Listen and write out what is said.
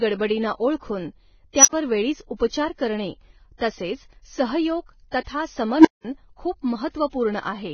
गडबडीना ओळखुन वर वेळीच उपचार करणे तसेच सहयोग तथा समर्थन खूप महत्त्वपूर्ण आहे.